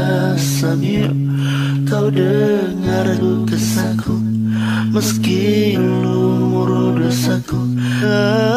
Samir Kau dengar keluh kesaku Meski berlumur dosaku Ya